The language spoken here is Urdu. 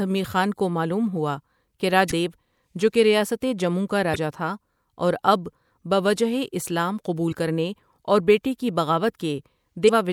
دھمی خان کو معلوم ہوا کہ راجہ ملدیو جو کہ ریاستِ جموں کا راجہ تھا اوراب بوجہ اسلام قبول کرنے اور بیٹے کی بغاوت کے دیوا